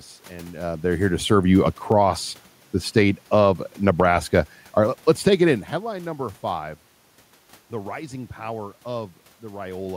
and uh, they're here to serve you across the state of Nebraska. All right, let's take it in. Headline number five: the rising power of the Raiola